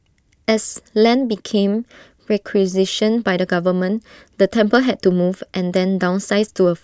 as land became requisitioned by the government the temple had to move and then downsize to A